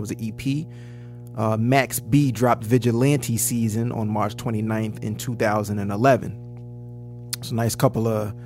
was an EP uh, Max B dropped Vigilante Season on March 29th in 2011. It's a nice couple of